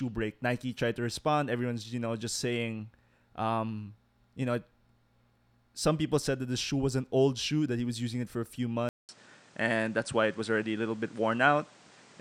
break? Nike tried to respond. Everyone's you know just saying, um, you know, some people said that the shoe was an old shoe that he was using it for a few months, and that's why it was already a little bit worn out.